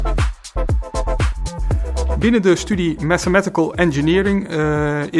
Binnen de studie Mathematical Engineering eh,